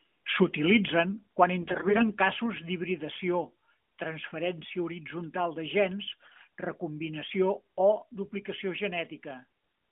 S'utilitzen quan intervenen casos d'hibridació, transferència horitzontal de gens, recombinació o duplicació genètica.